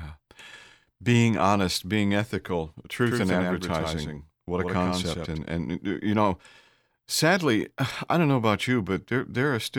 being honest, being ethical, truth in advertising. What a concept. And, and you know, sadly, I don't know about you, but there, there are